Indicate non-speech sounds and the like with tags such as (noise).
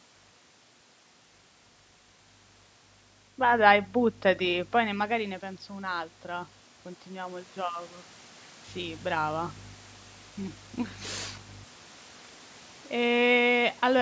Va dai, buttati, poi ne- magari ne penso un'altra. Continuiamo il gioco. Sì, brava. (laughs) E, allora,